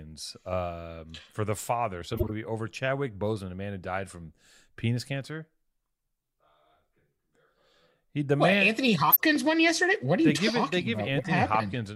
wins um, for The Father, some movie over Chadwick Boseman, a man who died from penis cancer. He what, Anthony Hopkins won yesterday. What are you they talking give, They give about? Anthony Hopkins.